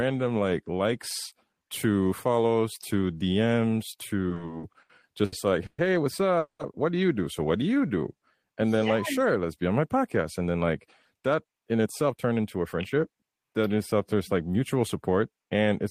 random like likes to follows to DMs to just like, hey, what's up? What do you do? So what do you do? And then yeah. like, sure, let's be on my podcast. And then like that in itself turned into a friendship. That in itself there's like mutual support. And it's